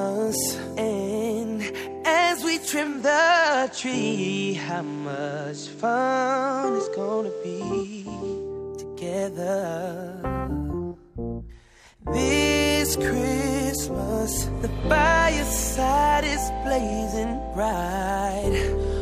and as we trim the tree, how much fun it's gonna be together. This Christmas. Christmas. The fireside is blazing bright.